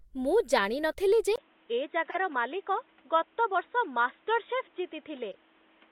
ମୁଁ ଜାଣି ନଥିଲି ଯେ ଏ ଜାଗାର ମାଲିକ ଗତ ବର୍ଷ ମାଷ୍ଟର୍‌ଶେଫ୍ ଜିତିଥିଲେ!